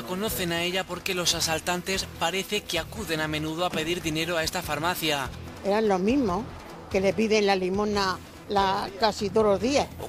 conocen a ella porque los asaltantes parece que acuden a menudo a pedir dinero a esta farmacia eran los mismos que les piden la limona la, casi todos los días.